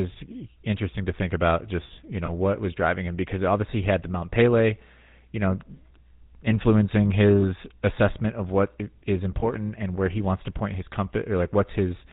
is interesting to think about just you know what was driving him because obviously he had the Mount Pelée, you know, influencing his assessment of what is important and where he wants to point his compass or like what's his